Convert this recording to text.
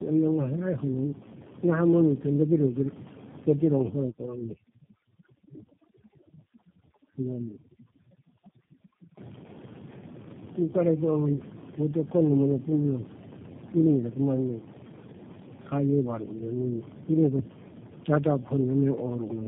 ongnowo ngawah ai honowo nahah monuitong rokiroruki poti roguhorokong ongi, tiwoning. Kukareiko ongi owotiwo kong nomo nopunnong, uri ngi rokimanni haye waro ururong, ni ngi urinopo tatapu honna meng oru ngung.